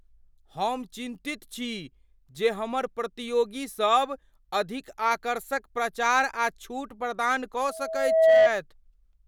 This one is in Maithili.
हम चिन्तित छी जे हमर प्रतियोगीसभ अधिक आकर्षक प्रचार आ छूट प्रदान कऽ सकैत छथि।